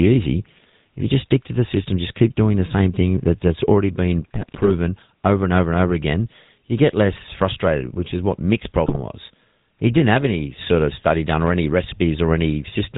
easy. If you just stick to the system, just keep doing the same thing that, that's already been proven over and over and over again, you get less frustrated, which is what Mick's problem was. He didn't have any sort of study done, or any recipes, or any systems,